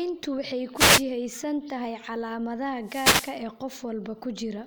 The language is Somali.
waxay ku jihaysan tahay calaamadaha gaarka ah ee qof walba ku jira.